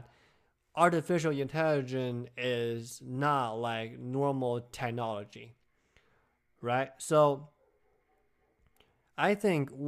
artificial intelligence is not like normal technology, right? So I think